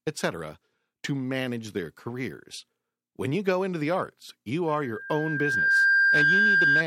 etc., to manage their careers. When you go into the arts, you are your own business, and you need to